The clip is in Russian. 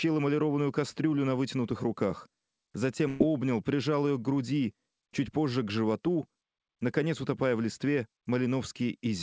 эмалированную кастрюлю на вытянутых руках. Затем обнял, прижал ее к груди, чуть позже к животу, Наконец, утопая в листве, Малиновский